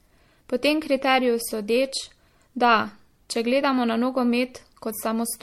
Po tem kriteriju sodeč, da, če gledamo na nogomet kot samo